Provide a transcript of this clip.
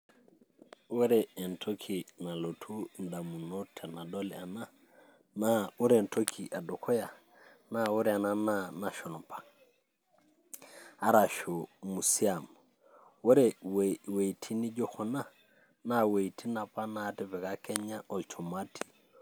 Ore entoki nalotu indamunot tenadol ena naa ore entoki edukuya naa ore ena naa national park arashu museum. Ore iwuejitin nijo kuna naa iwuejitin apa natipika Kenya olchumati